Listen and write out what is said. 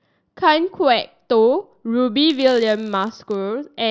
Kan Kwok Toh Rudy William Mosbergen and